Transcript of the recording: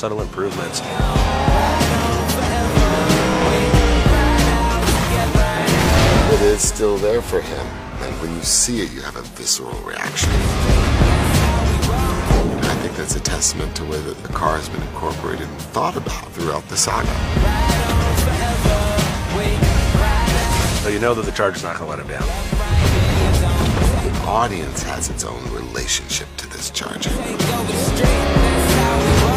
subtle improvements. It is still there for him, and when you see it, you have a visceral reaction. I think that's a testament to the way that the car has been incorporated and thought about throughout the saga. know that the Chargers not going to let him down. The audience has its own relationship to this Charger.